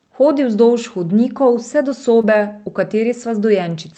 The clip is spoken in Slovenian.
Hodi vzdolž hodnikov vse do sobe, v kateri sva z dojenčico.